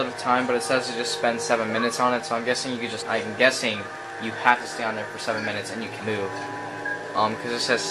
time, but it says to just spend seven minutes on it. So I'm guessing you could just, I'm guessing you have to stay on there for seven minutes and you cannot move. Um, because it says